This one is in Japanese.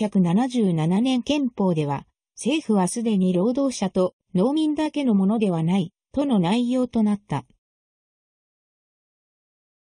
1977年憲法では政府はすでに労働者と農民だけのものではない、との内容となった。